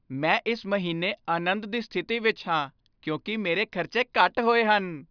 ਮੈਂ ਇਸ ਮਹੀਨੇ ਅਨੰਦ ਦੀ ਸਥਿਤੀ ਵਿੱਚ ਹਾਂ ਕਿਉਂਕਿ ਮੇਰੇ ਖਰਚੇ ਘੱਟ ਹੋਏ ਹਨ।